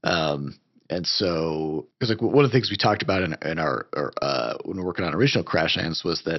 um, and so because like one of the things we talked about in, in our, our uh, when we are working on original crashlands was that